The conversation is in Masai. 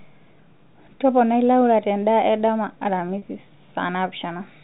toponai laura tendaa edama aramisi saa naapishana